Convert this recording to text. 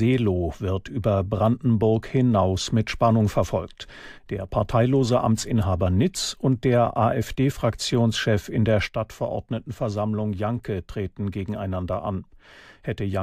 Seelow wird über Brandenburg hinaus mit Spannung verfolgt. Der parteilose Amtsinhaber Nitz und der AfD-Fraktionschef in der Stadtverordnetenversammlung Janke treten gegeneinander an. Hätte Janke